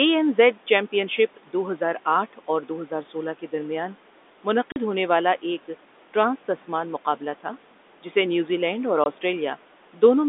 N Z championship دو ہزار آٹھ اور دو ہزار سولہ کے درمیان منعقد ہونے والا ایک ٹرانس تسمان مقابلہ تھا جسے نیوزی لینڈ اور آسٹریلیا دونوں